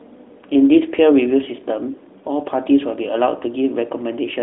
in this peer review system all parties will be allowed to give recommendation